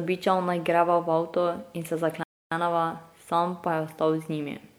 zabičal naj greva v avto in se zakleneva, sam pa je ostal z njimi.